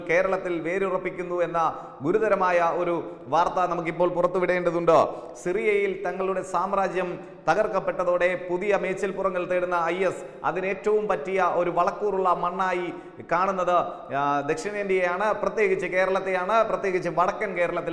കേരളത്തിൽ വേരുറപ്പിക്കുന്നു എന്ന ഗുരുതരമായ ഒരു വാർത്ത നമുക്കിപ്പോൾ പുറത്തുവിടേണ്ടതുണ്ട് സിറിയയിൽ തങ്ങളുടെ സാമ്രാജ്യം തകർക്കപ്പെട്ടതോടെ പുതിയ മേച്ചിൽപ്പുറങ്ങൾ തേടുന്ന ഐ എസ് അതിനേറ്റവും പറ്റിയ ഒരു വളക്കൂറുള്ള മണ്ണായി കാണുന്നത് ദക്ഷിണേന്ത്യയാണ് പ്രത്യേകിച്ച് കേരളത്തെയാണ് പ്രത്യേകിച്ച് വടക്കൻ കേരളത്തിലാണ്